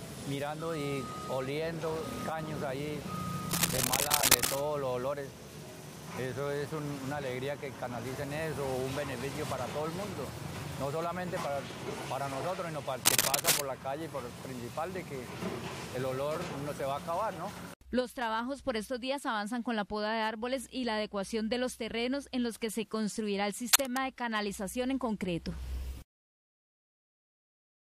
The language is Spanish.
mirando y oliendo caños ahí de mala, de todos los olores. Eso es una alegría que canalicen eso, un beneficio para todo el mundo. No solamente para, nosotros, sino para el que pasa por la calle y por el principal de que el olor no se va a acabar, Los trabajos por estos días avanzan con la poda de árboles y la adecuación de los terrenos en los que se construirá el sistema de canalización en concreto.